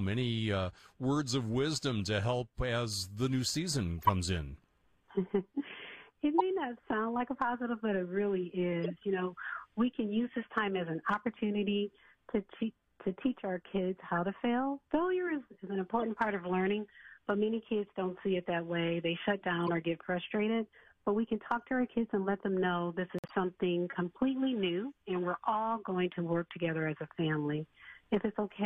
Any uh, words of wisdom to help as the new season comes in? it may not sound like a positive, but it really is. You know, we can use this time as an opportunity to teach. To teach our kids how to fail. Failure is, is an important part of learning, but many kids don't see it that way. They shut down or get frustrated but we can talk to our kids and let them know this is something completely new and we're all going to work together as a family. If it's